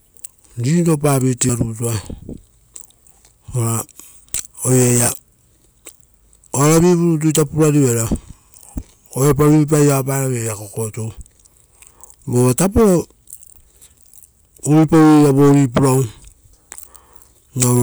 riropa meat sopee va rutua, ora oira ia oravi vurutu purarivere. Orapa ruipai rao para veira kokotu. Uva va taporo oira ia vori purau, vo sa